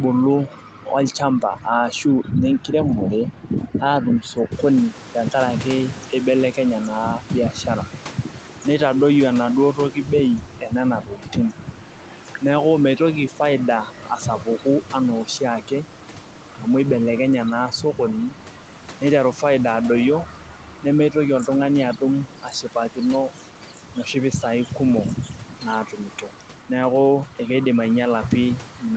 olchampa aashu enkiremore aatum sokoni tenkaraki ibelekenye naa biashara. nitadoyio enaduoo toki bei enema tokitin. neeku mitoki faida asapuku. anaa oshiake amu ibelekenye naa sokoni. niteru faida adoyio ,nemeitoki oltungani ashipakino, inoshi pisai kumok naatumito. neeku ekeidim aingiala pii Ina.